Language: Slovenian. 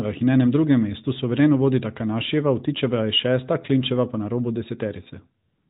in enem drugem mestu suvereno vodi Takanašijeva, Vtičeva je šesta, Klinčeva pa na robu deseterice.